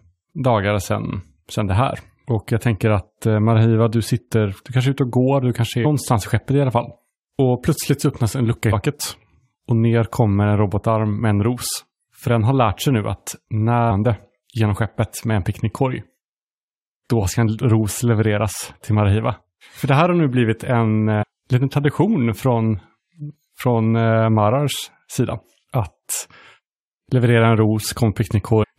dagar sedan, sedan det här. Och jag tänker att eh, Marahiva, du sitter, du kanske är ute och går, du kanske någonstans i skeppet i alla fall. Och plötsligt så öppnas en lucka i taket. Och ner kommer en robotarm med en ros. För den har lärt sig nu att när gående genom skeppet med en picknickkorg, då ska en ros levereras till Marahiva. För det här har nu blivit en eh, liten tradition från från eh, Marars sida. Att leverera en ros, kom picknickkorg,